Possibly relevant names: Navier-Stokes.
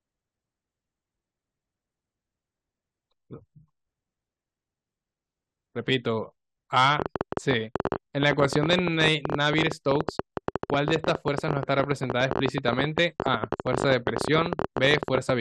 Repito, A, C. En la ecuación de Ne- Navier-Stokes, ¿cuál de estas fuerzas no está representada explícitamente? A, fuerza de presión, B, fuerza